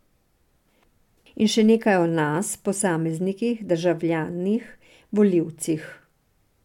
In še nekaj o nas, posameznikih, državljanih, volilcih.